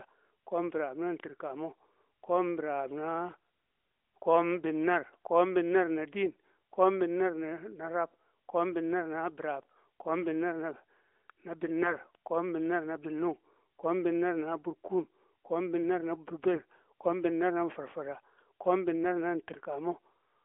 ko̱o̱m birab na tirkamo, ko̱o̱m birab na- ko̱o̱m binnar, ko̱o̱m binnar na diir ko̱o̱m binnar na- nu rab, ko̱o̱m binnar bɪrab, ko̱o̱m binnar na- na binnar, ko̱o̱m ko̱o̱m binnar na binnung, ko̱o̱m binnar na burkun, ko̱o̱m binnar na nfarfada, ko̱o̱m binnar na ntirkam